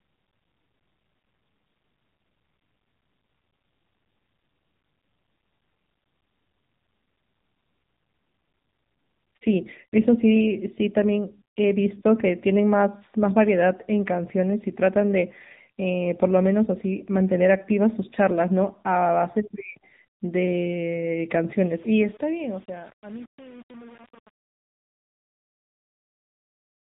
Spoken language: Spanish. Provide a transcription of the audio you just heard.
Sí, eso sí, sí también he visto que tienen más, más variedad en canciones y tratan de, eh, por lo menos así, mantener activas sus charlas, ¿no? A base de, de canciones. Y está bien, o sea, a mí sí, sí me llama la atención em, por esa parte.